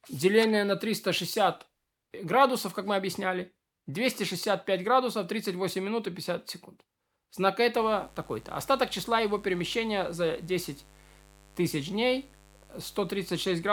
деление на 360 градусов, как мы объясняли, 265 градусов, 38 минут и 50 секунд. Знак этого такой-то. Остаток числа его перемещения за 10 тысяч дней, 136